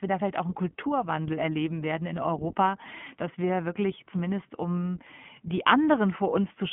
wir da vielleicht auch einen Kulturwandel erleben werden in Europa, dass wir wirklich zumindest um die anderen vor uns zu